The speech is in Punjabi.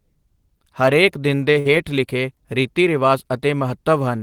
ਹਰੇਕ ਦਿਨ ਦੇ ਹੇਠ ਲਿਖੇ ਰੀਤੀ ਰਿਵਾਜ ਅਤੇ ਮਹੱਤਵ ਹਨਃ